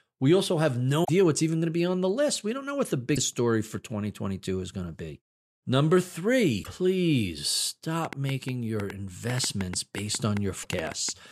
we also have no idea what's even going to be on the list. We don't know what the biggest story for 2022 is going to be. Number three, please stop making your investments based on your forecasts.